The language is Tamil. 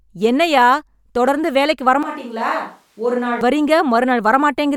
என்னய்யா, தொடர்ந்து வேலைக்கு வரமாட்டீங்களா, ஒரு நாள் வர்றீங்க, மறுநாள் வரமாட்டேங்கறீங்க...